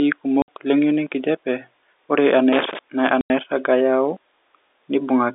kumok leng'ion enkijiape, ore enairag nayau neibung'aki